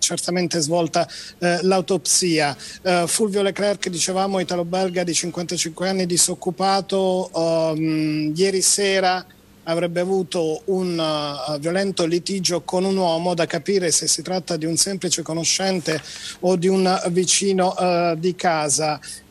certamente svolta eh, l'autopsia. Fulvio Leclerc, dicevamo, italo-belga di 55 anni disoccupato, um, ieri sera avrebbe avuto un uh, violento litigio con un uomo da capire se si tratta di un semplice conoscente o di un vicino uh, di casa